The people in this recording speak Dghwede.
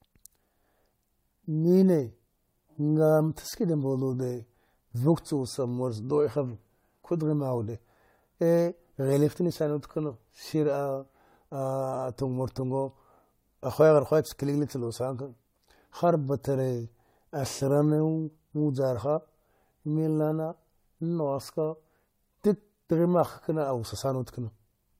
nine ga nta ski da mbuldwe wudeva fukwe ca wasa murca dughwedha va ku dighe magha wude, hili fitine sane wude kena sire a tua murtuga, wahari wahara kla kla za luwa sana har batra a thure vjaraha na milnana, neghwassa, duk dihi mika mahaka kena a wussa sana wude kena.